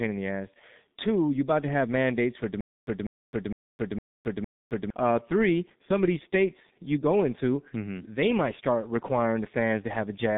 pain in the ass. Two, you're about to have mandates for domestic Uh, three, some of these states you go into, mm-hmm. they might start requiring the fans to have a jab